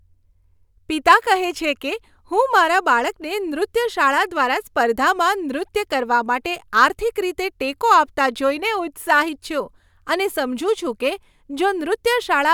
પિતા કહે છે કે, હું મારા બાળકને નૃત્ય શાળા દ્વારા સ્પર્ધામાં નૃત્ય કરવા માટે આર્થિક રીતે ટેકો આપતાં જોઈને ઉત્સાહિત છું અને સમજું છું કે જો નૃત્ય શાળા